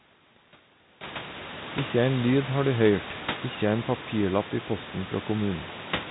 Ikkje ein lyd har du høyrt, ikkje ein papirlapp i posten frå kommunen.